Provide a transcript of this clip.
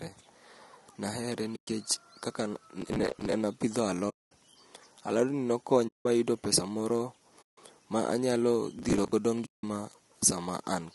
Nahere nikech kaka ne apidho alot, alodni nokonya ma ayudo pesa moro manyalo dhiro godo ngima sama an